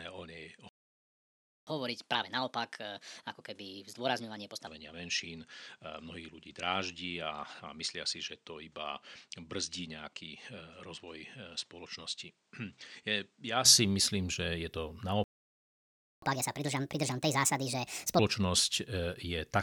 o nej hovoriť. Práve naopak, e, ako keby zdôrazňovanie postavenia menšín e, mnohých ľudí dráždi a, a myslia si, že to iba brzdí nejaký e, rozvoj spoločnosti. Ja si myslím, že je to naopak. Ja sa pridržam, pridržam tej zásady, že spoločnosť je tak